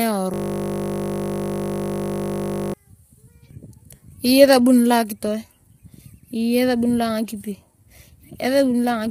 eworu. Eyei esabuni lo akitoe. eyei esabuni lo angakip. esabuni lo